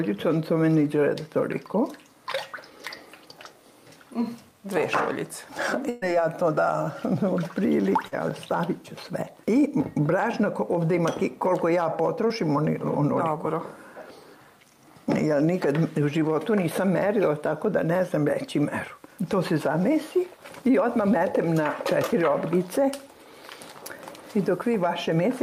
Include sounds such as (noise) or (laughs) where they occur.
šoljicu, on to meni izgleda toliko. Mm, dve šoljice. I da ja to da (laughs) od prilike, ali stavit ću sve. I brašna ovdje ima koliko ja potrošim, on, onoliko. Dobro. Ja nikad u životu nisam merila, tako da ne znam reći meru. To se zamesi i odmah metem na četiri obrice i dok vi vaše mesete,